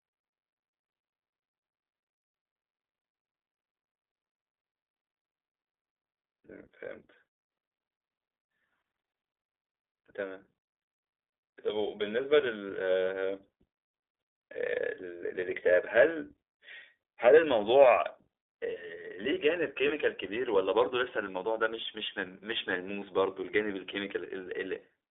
فهمت تمام طب وبالنسبة لل... آه، آه، لل- للاكتئاب هل هل الموضوع آه، ليه جانب كيميكال كبير ولا برضه لسه الموضوع ده مش مش مم- مش ملموس برضه الجانب الكيميكال ال- ال-